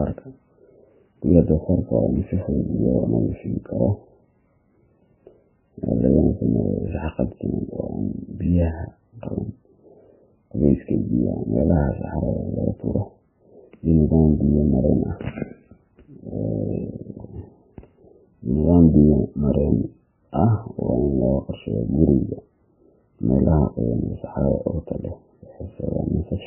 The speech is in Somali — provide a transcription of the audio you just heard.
doofarka. Guryaha doofarka waa in si fudud loo nadiifin karo, lagana sameeyo sagxad siman oo aan biyaha qaban. Qubeyska biyaha, meelaha saxarada laga tuuro, iyo nidaam biyo-mareen ah waa in laga qorsheeyaa guriga. Meelaha qoyan iyo saxarada urta leh waxay sababaan infekshan